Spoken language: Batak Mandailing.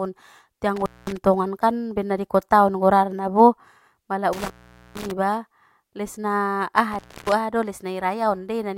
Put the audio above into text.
te anggo tongan kan ambaen nai kota on golarna na bo, pala iba, les na aha aha do nai rayaon dei na